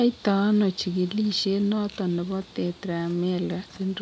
kiyaito ano chekilisiet noton nebo tetra amelia syndrome